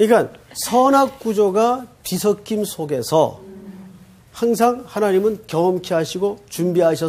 그러니까 선악 구조가 뒤섞임 속에서 항상 하나님은 경험케 하시고 준비하셔서